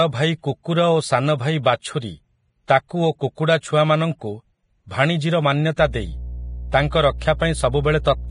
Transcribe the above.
ବଡ଼ଭାଇ କୁକୁର ଓ ସାନଭାଇ ବାଛୁରୀ ତାକୁ ଓ କୁକୁଡ଼ା ଛୁଆମାନଙ୍କୁ ଭାଣିଜୀର ମାନ୍ୟତା ଦେଇ ତାଙ୍କ ରକ୍ଷା ପାଇଁ ସବୁବେଳେ ତତ୍ପର